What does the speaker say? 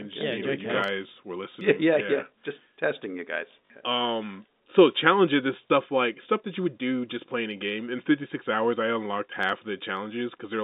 just yeah, seeing you guys were listening. Yeah, yeah, yeah, just testing you guys." Um, so challenges is stuff like stuff that you would do just playing a game. In 56 hours, I unlocked half of the challenges because they're